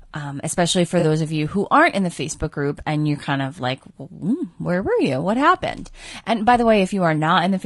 um, especially for those of you who aren't in the Facebook group and you're kind of like, hmm, where were you? What happened? And by the way, if you are not in the